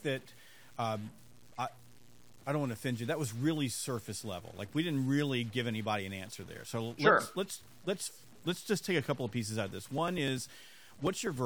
that um, I I don't want to offend you. That was really surface level. Like we didn't really give anybody an answer there. So sure. let's let's let's let's just take a couple of pieces out of this. One is what's your